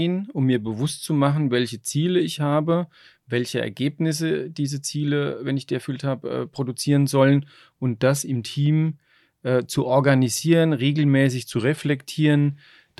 um mir bewusst zu machen, welche Ziele ich habe, welche Ergebnisse diese Ziele, wenn ich die erfüllt habe, äh, produzieren sollen und das im Team äh, zu organisieren, regelmäßig zu reflektieren,